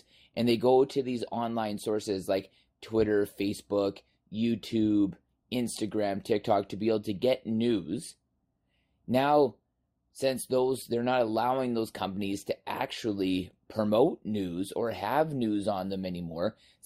And they go to these online sources like Twitter, Facebook, YouTube, Instagram, TikTok to be able to get news. Now, since those, they're not allowing those companies to actually promote news or have news on them anymore. It's